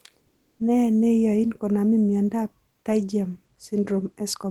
Ne ne yoin konamin miondap pterygium syndrome, Escobar?